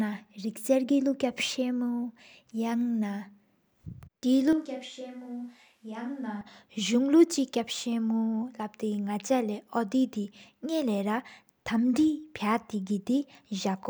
ཡང་ན་རི་ཀར་གི་ལུ་ཁབ་ས་མོ། ཡང་ན་ཏེ་ལུ་ཁབ་ས་མུ། ཡང་ན་ཟུང་ལུ་གཅིག་ཁབ་ས་མོ།